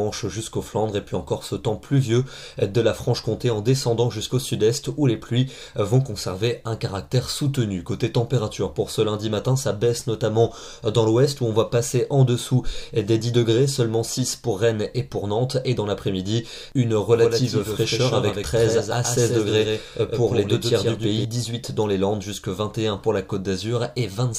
Manche jusqu'aux Flandres et puis encore ce temps pluvieux de la Franche-Comté en descendant jusqu'au sud-est où les pluies vont conserver un caractère soutenu. Côté température pour ce lundi matin, ça baisse notamment dans l'ouest où on va passer en dessous des 10 degrés, seulement 6 pour Rennes et pour Nantes et dans l'après-midi une relative fraîcheur avec 13 à 16 degrés pour les deux tiers du pays, 18 dans les Landes jusque 21 pour la Côte d'Azur et 27